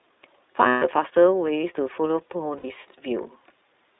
find the fastest way to Fusionopolis View